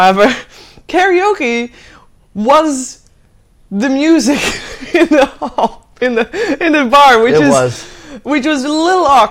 however, karaoke was the music in the hall in the in the bar, which it is was. which was a little awkward